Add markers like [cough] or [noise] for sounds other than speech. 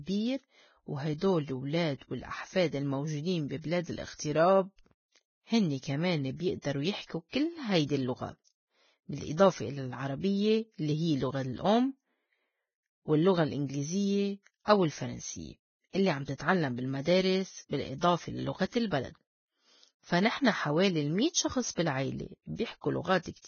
كبير وهيدول الولاد والأحفاد الموجودين بي بلاد الأغتراب [hesitation] هنّي كمان بيقدرو يحكو كل هيدي اللّغات بالإضافة الى العربيّة اللّي هيّ لغة الأُم [hesitation] واللّغة الإنجليزية أو الفرنسيّة اللّي عم تتعلّم بالمدارس بالإضافة للغة البلد. فا نحن حوالي المية شخص بالعيلة بيحكو لغات كتير